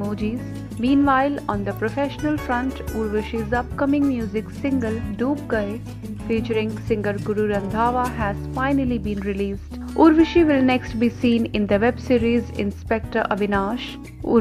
emojis. Meanwhile, on the professional front, Urvashi's upcoming music single Doob Gaye featuring singer Guru Randhawa has finally been released. Urvashi will next be seen in the web series Inspector Avinash.